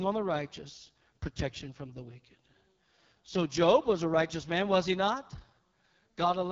on the righteous, protection from the wicked. So Job was a righteous man, was he not? God